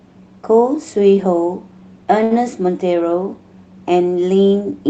Khoo Sui Hoe Ernest Monteiro and Linn